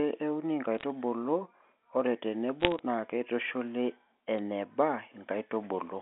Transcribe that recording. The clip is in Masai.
pee euni inkaitubulu are tenebo, naa keitushuli eneba inkaitubulu.